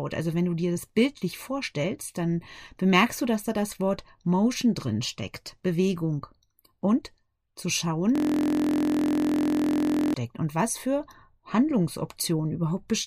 also wenn du dir das bildlich vorstellst, dann bemerkst du, dass da das Wort Motion drin steckt, Bewegung. Und zu schauen, steckt und was für Handlungsoptionen überhaupt